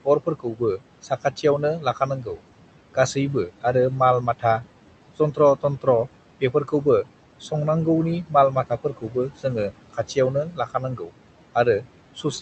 दै-अरफोरखौबोसाखाथियावनो लाखानांगौ गासैबो आरो माल-माथा, जन्थ्र-तन्थ्र बेफोरखौबो संनांगौनि माल-माथाफोरखौबो जोङो खाथियावनो लाखानांगौ आरो